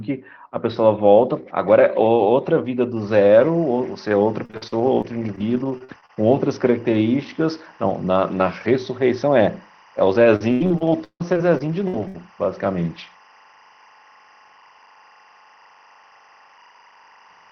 que a pessoa volta, agora é o- outra vida do zero, ou você é outra pessoa, outro indivíduo, com outras características. Não, na, na ressurreição é, é o Zezinho voltando a ser Zezinho de novo, basicamente.